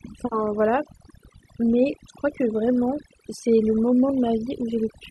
Enfin voilà. Mais je crois que vraiment, c'est le moment de ma vie où j'ai le